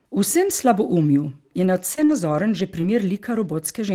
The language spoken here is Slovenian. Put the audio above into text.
V vsem slaboumju je nadvse nazoren že primer lika robotske